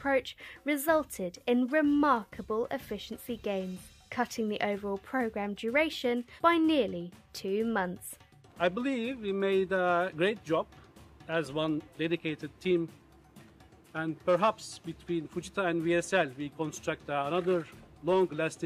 approach resulted in remarkable efficiency gains cutting the overall programme duration by nearly two months. I believe we made a great job as one dedicated team and perhaps between Fujita and VSL we construct another long-lasting